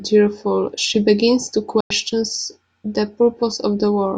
tearful, she begins to question the purpose of the war.